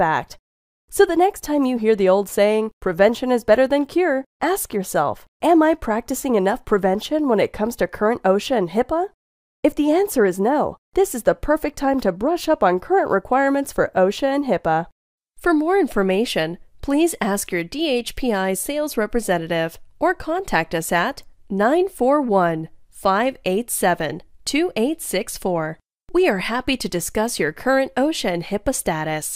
fact. So the next time you hear the old saying, prevention is better than cure, ask yourself, am I practicing enough prevention when it comes to current OSHA and HIPAA? If the answer is no, this is the perfect time to brush up on current requirements for OSHA and HIPAA. For more information, please ask your DHPI sales representative or contact us at 941 587 2864. We are happy to discuss your current OSHA and HIPAA status.